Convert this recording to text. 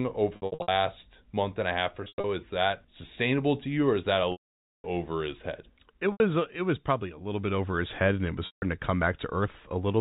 over the last month and a half or so, is that sustainable to you or is that a over his head? it was uh, it was probably a little bit over his head, and it was starting to come back to earth a little